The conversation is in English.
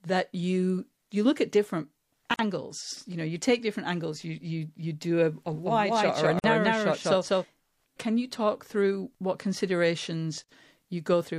that you you look at different angles. You know, you take different angles. You you you do a, a wide shot or a narrow shot. So, can you talk through what considerations you go through